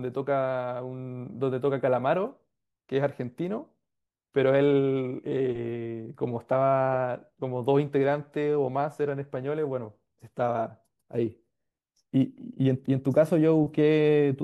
toca un, donde toca Calamaro, que es argentino, pero él, eh, como estaba, como dos integrantes o más eran españoles, bueno, estaba ahí. Y, y en, y en tu caso, Joe, ¿qué, tú,